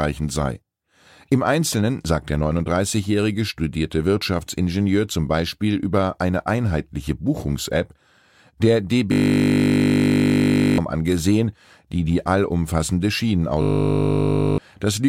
erreichen sei. Im Einzelnen, sagt der 39-jährige studierte Wirtschaftsingenieur zum Beispiel über eine einheitliche Buchungs-App, der DB-Navigator angesehen, die die allumfassende Schienenauskunft Das liegt